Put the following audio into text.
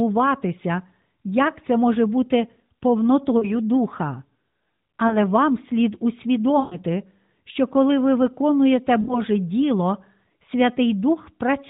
здивуватися, як це може бути повнотою духа. Але вам слід усвідомити, що коли ви виконуєте Боже діло, Святий Дух працює